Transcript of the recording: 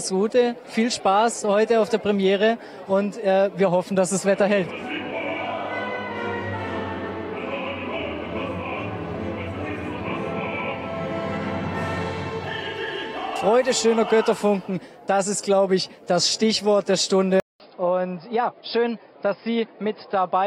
Gute, viel Spaß heute auf der Premiere und äh, wir hoffen, dass das Wetter hält. Freude schöner Götterfunken, das ist, glaube ich, das Stichwort der Stunde. Und ja, schön, dass Sie mit dabei